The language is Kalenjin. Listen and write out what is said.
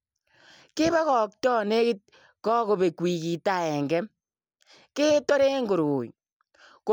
kebakatoi nekiit kabeek wikiit agenge ketoreen koroi